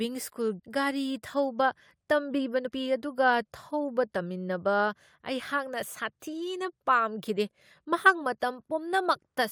ꯁ꯭ꯀꯨꯜꯒꯤ ꯒꯥꯔꯤ ꯊꯧꯕ ꯇꯝꯕꯤꯕ ꯅꯨꯄꯤ ꯑꯗꯨꯒ ꯊꯧꯕ ꯇꯝꯃꯤꯟꯅꯕ ꯑꯩꯍꯥꯛꯅ ꯁꯥꯊꯤꯅ ꯄꯥꯝꯈꯤꯗꯦ ꯫ ꯃꯍꯥꯛ ꯃꯇꯝ ꯄꯨꯝꯅꯃꯛꯇ